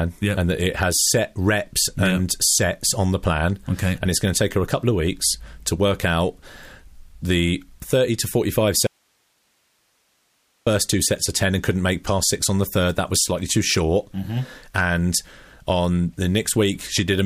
yep. and that it has set reps and yep. sets on the plan. Okay. And it's going to take her a couple of weeks to work out the 30 to 45 second first two sets of 10 and couldn't make past 6 on the third. That was slightly too short. Mm-hmm. And on the next week she did a